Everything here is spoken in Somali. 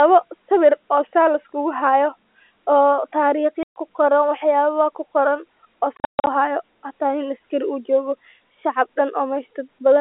sawir oo saa liskugu hayo oo tariqya kuqoran waxyaba kuqoran oo saa lohayo hata nin askari u jogo shacab Dan oo mesh dhadbadan